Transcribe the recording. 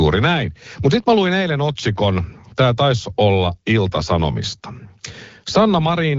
Juuri näin. Mutta sitten mä luin eilen otsikon, tämä taisi olla Ilta-Sanomista. Sanna Marinin